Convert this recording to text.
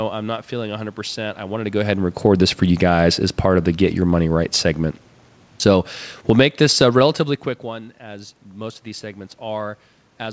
I'm not feeling 100%, I wanted to go ahead and record this for you guys as part of the Get Your Money Right segment. So we'll make this a relatively quick one, as most of these segments are. As